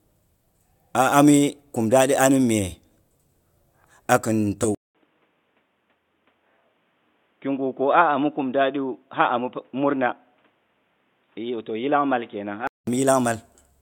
a'ami kumdadi ani mye. A kin wu, kigu ku a'ami kum dadiwu, ha a'mi murna iyan toh yilangmal kenang, ha a'mi yilangmal.